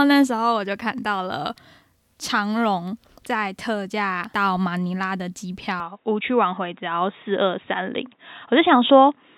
那时候我就看到了长龙在特价到马尼拉的机票，五去往回只要四二三零。我就想说，